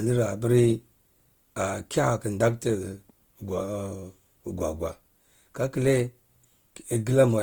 atidi happir, kyab ki ndakti gwa-gwa ka kilai glam